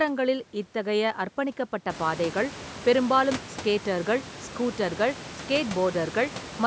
நகரங்களில் இத்தகைய அர்ப்பணிக்கப்பட்ட பாதைகள் பெரும்பாலும் ஸ்கேட்டர்கள், ஸ்கூட்டர்கள், ஸ்கேட்போர்டர்கள்